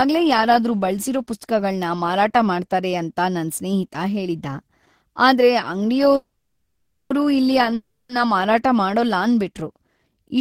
ಯಾರಾದ್ರೂ ಬಳ್ಸಿರೋ ಪುಸ್ತಕಗಳ್ನ ಮಾರಾಟ ಮಾಡ್ತಾರೆ ಅಂತ ನನ್‌ ಸ್ನೇಹಿತ ಹೇಳಿದ್ದ. ಆದ್ರೆ ಅಂಗ್ಡಿಯೋರು ಇಲ್ಲಿ ಅಂಥವನ್ನ ಮಾರಾಟ ಮಾಡೋಲ್ಲ ಅಂದ್ಬಿಟ್ರು.